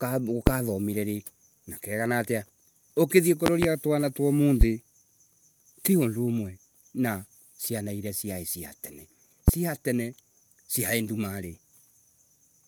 ko kathomire ri. na keganata atia. Ukithi kuroria twana tuo umuthi, ti, undu umwe na ciana iria ciai tene. Cia tene ciai ndumari.